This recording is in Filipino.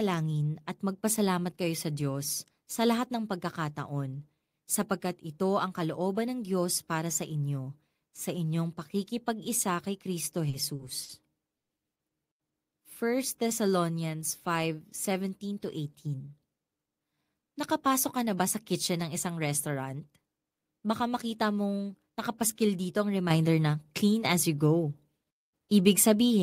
manalangin at magpasalamat kayo sa Diyos sa lahat ng pagkakataon, sapagkat ito ang kalooban ng Diyos para sa inyo, sa inyong pakikipag-isa kay Kristo Jesus. 1 Thessalonians 5:17 18. Nakapasok ka na ba sa kitchen ng isang restaurant? Baka makita mong nakapaskil dito ang reminder na clean as you go. Ibig sabihin,